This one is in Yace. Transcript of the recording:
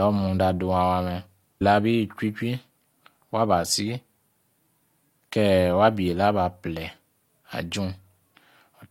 wiimondor adung awa me, yela'bi achitchui, wa ba si, keyi wa yala aba pleajung.